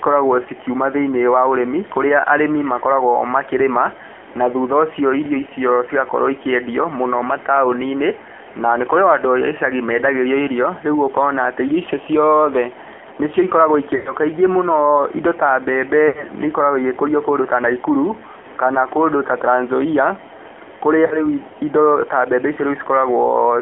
cikoragwo cikiuma thĩiniĩ wa ũrĩmi, kũrĩa arĩmi makoragwo makĩrĩma. Na thutha ũcio irio icio cigakora ikĩendio mũno mataũni-inĩ, na nĩ kũrĩ o andũ a ĩcagi mendagĩrio irio. Rĩu ũkona atĩ irio icio ciothe nĩcio ikoragwo ikĩrĩo. Kaingĩ mũno indo ta mbembe nĩ ikoragwo igĩkũrio kũndũ ta Naikuru kana kũndũ ta Trans Nzoia, kũrĩa rĩu indo ta mbembe icio rĩu cikoragwo